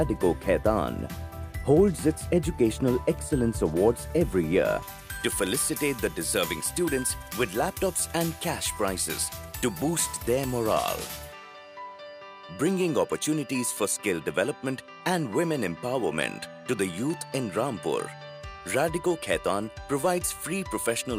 Radico Khaitan, holds its Educational Excellence Awards every year to felicitate the deserving students with laptops and cash prizes to boost their morale bringing opportunities for skill development and women empowerment to the youth in Rampur. Radico Khaitan provides free professional